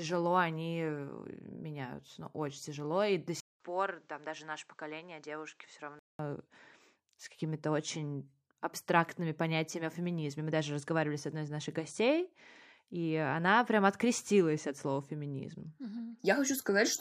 тяжело они меняются, ну, очень тяжело, и до сих пор, там, даже наше поколение, девушки все равно с какими-то очень абстрактными понятиями о феминизме. Мы даже разговаривали с одной из наших гостей, и она прям открестилась от слова феминизм. Я хочу сказать, что